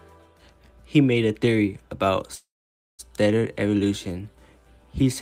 He made a theory about stellar evolution. He